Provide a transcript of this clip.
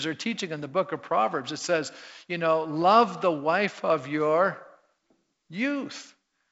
are teaching in the book of Proverbs? It says, you know, love the wife of your youth